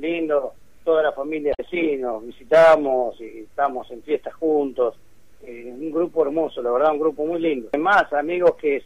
lindo, todas las familias sí, nos visitamos y estamos en fiestas juntos. Eh, un grupo hermoso, la verdad, un grupo muy lindo. Además, amigos que